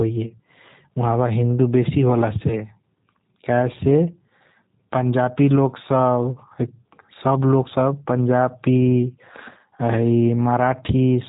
होइया उहब हिन्दू बेसी हॉलसे । कहेसे पंजाबी लोग सब सब लोग सब पंजबी मारती